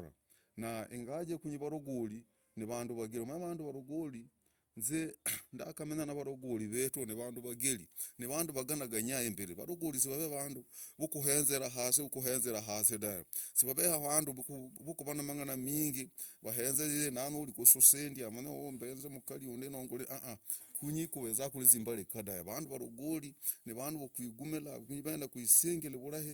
na ingawaje kunye avarogori umanye avandu varogori navandu vaganagana imbere, avarogori sivave avandu vokohenza hase dave. sivave avandu vukuvaa namangana aminge. vehenze iye nanyori otosendi avore noho mbenge umukari hunde aa. Kunye kuvezaku nizimbarika dave avandu varogori navandu vukwigumila kwisingele vulai.